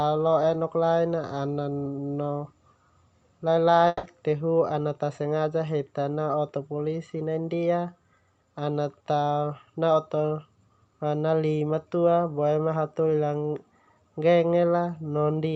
lo enok lain a no lalaik. Tehu ana ta sengaja heta na oto polisi nai ndia, ana tao na hataholi a nggenge la no ndia.